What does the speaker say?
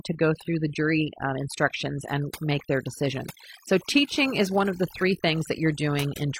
to go through the jury um, instructions and make their decision. So, teaching is one of the three things that you're doing in